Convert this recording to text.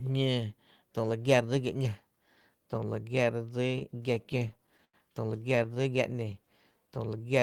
dsi jñóó, tü lu gia dsi giⱥⱥ dsi ‘ña, tü lu gia dsi giⱥⱥ dsi kió, tü lu gia dsi giⱥⱥ dsi ‘ny, tü lu gia